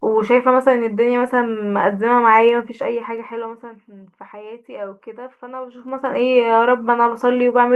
وشايفة مثلا ان الدنيا مثلا مقدمة معايا مفيش اي حاجة حلوة مثلا في حياتي او كده فانا بشوف مثلا ايه يا رب انا بصلي وبعمل